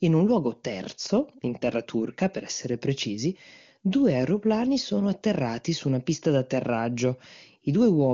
in un luogo terzo, in terra turca per essere precisi, due aeroplani sono atterrati su una pista d'atterraggio. I due uomini